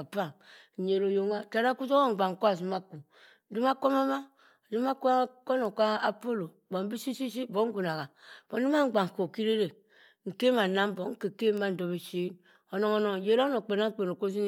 pam nyero oyok nwa kwu togha ogbang kwa atima kwo ntima kwe mama. ntima ekwanen kwa apolo gbam bi shep shep buh nwungha poh onem agbang poh oki-erek ekema anang boh keh mandowi ship onung onung yeri anung kpenankpen okwo eteh